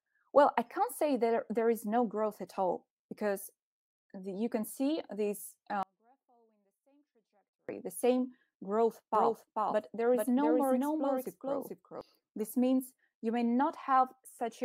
well, I can't say that there is no growth at all because the, you can see this uh, the same growth path, but there is no more explosive growth. This means you may not have such